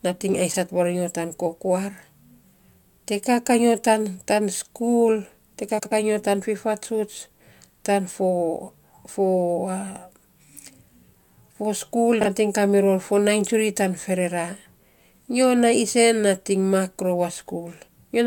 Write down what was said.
nating aisait varonyo tan kokuar. Te kakaa nyo tan skul, te kakaa nyo tan fifatsuts, tan fo fo skul nating kamiror fo nainyy tsuri tan ferera. Nyo na isenn nating mak rou a skul. Nyo